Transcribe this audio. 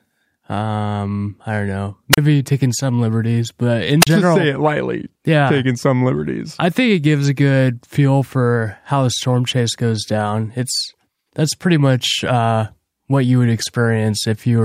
um I don't know maybe taking some liberties, but in general, Just say it lightly. Yeah, taking some liberties. I think it gives a good feel for how the storm chase goes down. It's that's pretty much uh, what you would experience if you